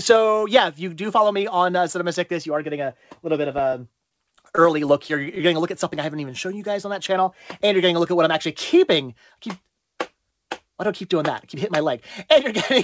so yeah, if you do follow me on uh, Cinema Sickness, you are getting a little bit of a early look here. You're getting a look at something I haven't even shown you guys on that channel, and you're getting a look at what I'm actually keeping. I keep why don't I keep doing that? I keep hitting my leg. And you're getting,